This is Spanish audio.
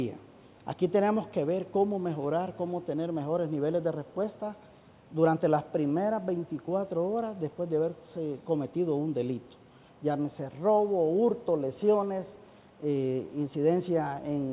Día. Aquí tenemos que ver cómo mejorar, cómo tener mejores niveles de respuesta durante las primeras 24 horas después de haberse cometido un delito. Llámese robo, hurto, lesiones, eh, incidencia